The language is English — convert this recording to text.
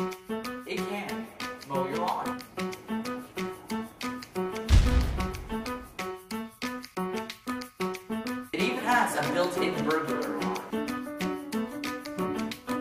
It can mow your lawn. It even has a built-in burglar